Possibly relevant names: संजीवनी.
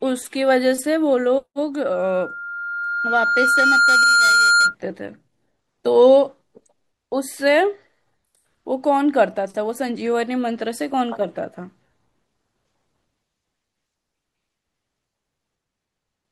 उसकी वजह से वो लोग वापस से मतलब रिवाइव हो सकते थे तो उससे वो कौन करता था वो संजीवनी मंत्र से कौन करता था